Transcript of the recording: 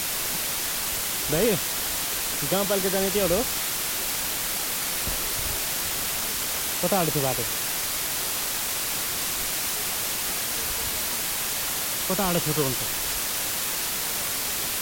भाइ गाउँपालिका जाने त्यहाँबाट हो कता आड़ थियो बाटो कता आड़ छोटो हुन्छ